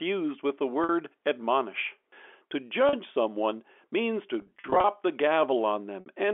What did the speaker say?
confused with the word admonish. To judge someone means to drop the gavel on them and